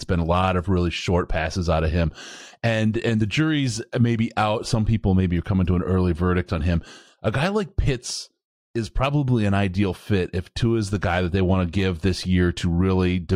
been a lot of really short passes out of him, and and the jury's maybe out. Some people maybe are coming to an early verdict on him. A guy like Pitts is probably an ideal fit if Tua is the guy that they want to give this year to really